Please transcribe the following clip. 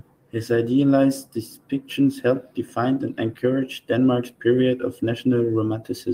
His idealised depictions helped define and encourage Denmark's period of national romanticism.